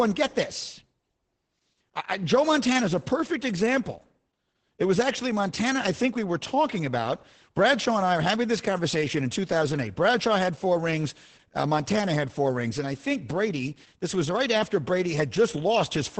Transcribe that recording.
get this? I, Joe Montana is a perfect example. It was actually Montana, I think we were talking about. Bradshaw and I were having this conversation in 2008. Bradshaw had four rings. Uh, Montana had four rings. And I think Brady, this was right after Brady had just lost his